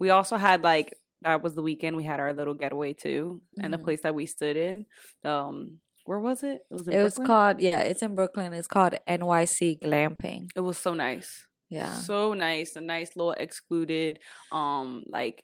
We also had like that was the weekend we had our little getaway too, mm-hmm. and the mm-hmm. place that we stood in. Um, where was it? It was. it Brooklyn? was called yeah. It's in Brooklyn. It's called NYC Glamping. It was so nice. Yeah. So nice. A nice little excluded, um, like